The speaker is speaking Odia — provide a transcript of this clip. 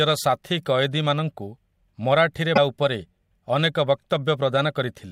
ସାଥୀ କଏଦୀମାନଙ୍କୁ ମରାଠୀରେ ଉପରେ ଅନେକ ବକ୍ତବ୍ୟ ପ୍ରଦାନ କରିଥିଲେ ।